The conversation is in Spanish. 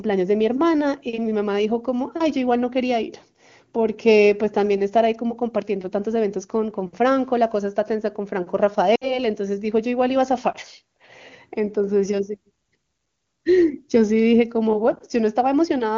cumpleaños de mi hermana, y mi mamá dijo como, ay, yo igual no quería ir, porque pues también estar ahí como compartiendo tantos eventos con, con Franco, la cosa está tensa con Franco Rafael, entonces dijo, yo igual iba a zafar. Entonces yo Yo sí dije como, bueno, yo no estaba emocionada,